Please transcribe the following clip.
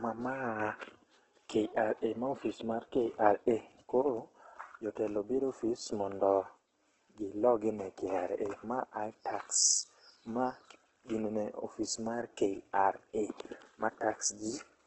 ma, ma a KRA, ma ofis mar KRA. Koro jotelo obire ofis mondo gilo gino e KRA, ma iTax, ma ginene ofis mar KRA ma tax ji